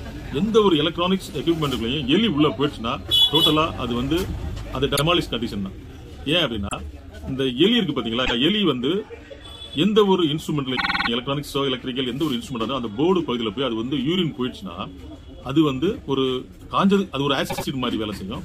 எந்த ஒரு எலக்ட்ரானிக்ஸ் எக்யூப்மெண்ட்டுக்குள்ளையும் எலி உள்ளே போயிடுச்சுன்னா டோட்டலாக அது வந்து அது டெமாலிஷ் கண்டிஷன் தான் ஏன் அப்படின்னா இந்த எலி இருக்குது பார்த்தீங்களா எலி வந்து எந்த ஒரு இன்ஸ்ட்ருமெண்ட்ல எலக்ட்ரானிக்ஸோ எலக்ட்ரிக்கல் எந்த ஒரு இன்ஸ்ட்ருமெண்ட் அந்த போர்டு பகுதியில் போய் அது வந்து யூரின் போயிடுச்சுன்னா அது வந்து ஒரு காஞ்சது அது ஒரு ஆசிட் மாதிரி வேலை செய்யும்